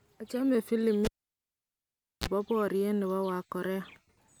achame filamuit bo boriet ne bo wakorae.